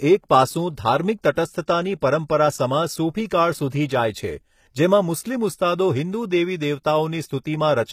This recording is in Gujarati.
એક પાસું ધાર્મિક તટસ્થતાની પરંપરા સમા સૂફીકાળ સુધી જાય છે, જેમાં મુસ્લિમ ઉસ્તાદો હિંદુ દેવી દેવતાઓની સ્તુતિમાં